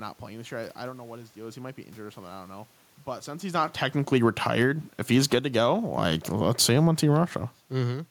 not playing this year. I, I, don't know what his deal is. He might be injured or something. I don't know. But since he's not technically retired, if he's good to go, like let's see him on Team Russia. Mm-hmm.